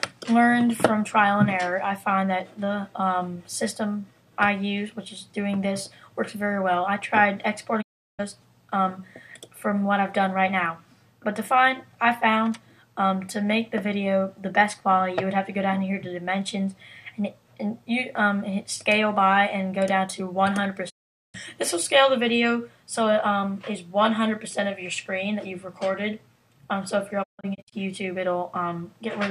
learned from trial and error. I find that the um, system I use, which is doing this, works very well. I tried exporting videos um, from what I've done right now. But to find, I found um, to make the video the best quality, you would have to go down here to dimensions and, and you um, hit scale by and go down to 100%. This will scale the video so it um, is 100% of your screen that you've recorded. Um, so if you're uploading it to YouTube, it'll um, get rid